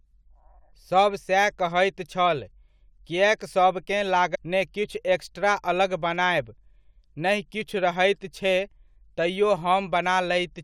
सब सएह कहैत छल किएक सबकेँ लागैत ने किछु एक्स्ट्रा अलग बनायब, नहि कीछु रहैत छे तैओ हम बना लैत